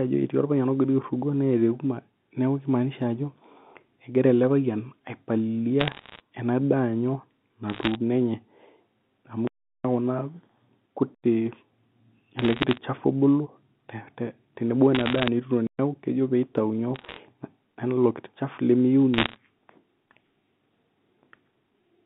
ajo etii orpayian ogira aitashe neeta euama neeku kimaansisha ajo egira ele payian ai palili kuna ena daa natuno enye amu keetii ele kiti shafu obulu tenebo na kejo piatayu nyoo? Ilokiti chafu lemeyouni.